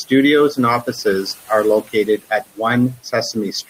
studios and offices are located at One Sesame